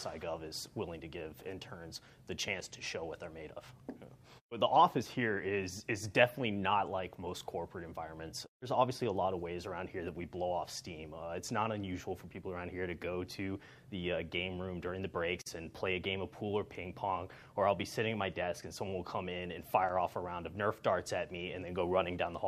SI Gov is willing to give interns the chance to show what they're made of. Yeah. But the office here is, is definitely not like most corporate environments. There's obviously a lot of ways around here that we blow off steam. Uh, it's not unusual for people around here to go to the uh, game room during the breaks and play a game of pool or ping pong, or I'll be sitting at my desk and someone will come in and fire off a round of Nerf darts at me and then go running down the